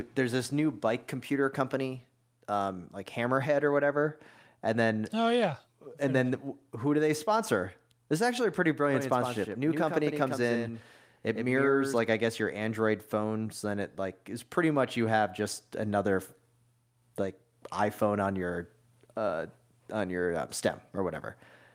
there's this new bike computer company um, like Hammerhead or whatever and then Oh yeah. and then who do they sponsor? This is actually a pretty brilliant sponsorship. New company comes in, it mirrors like I guess your Android phone, so then it like is pretty much you have just another iPhone on your uh, on your uh, stem or whatever.